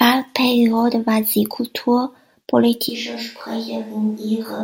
Wahlperiode war sie Kulturpolitische Sprecherin ihrer